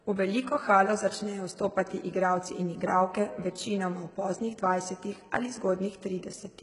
V veliko halo začnejo vstopati igralci in igralke, večinoma v poznih dvajsetih ali zgodnjih tridesetih.